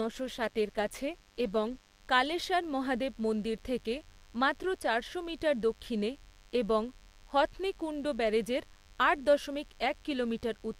নশো সাতের কাছে এবং কালেসার মহাদেব মন্দির থেকে মাত্র চারশো মিটার দক্ষিণে এবং হথনি কুণ্ড ব্যারাজের আট দশমিক এক কিলোমিটার